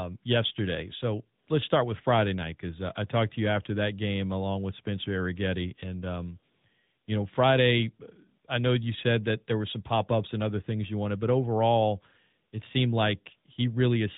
yesterday. So let's start with Friday night because uh, I talked to you after that game along with Spencer Arrighetti, and um, you know Friday. Uh, I know you said that there were some pop ups and other things you wanted, but overall, it seemed like he really